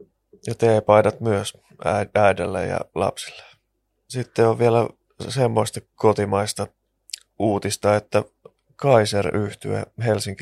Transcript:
Ja teepaidat myös äidelle ja lapsille. Sitten on vielä semmoista kotimaista uutista, että Kaiser yhtyä